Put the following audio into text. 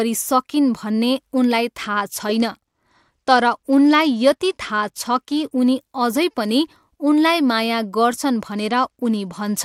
गरिसकिन् भन्ने उनलाई थाहा छैन, तर उनलाई यति थाहा छ कि उनी अझै पनि उनलाई माया गर्छन् भनेर उनी भन्छन्।